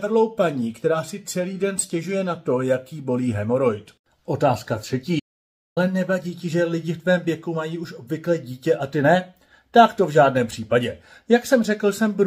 nevrlou paní, která si celý den stěžuje na to, jaký bolí hemoroid. Otázka třetí. Hele, nevadí ti, že lidi v tvém věku mají už obvykle dítě a ty ne? Tak to v žádném případě. Jak jsem řekl, jsem